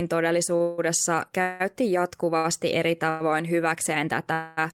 todellisuudessa käytti jatkuvasti eri tavoin hyväkseen tätä